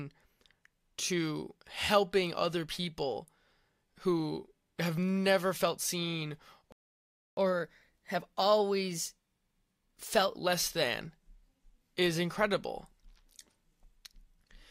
to helping other people who have never felt seen or have always felt less than is incredible.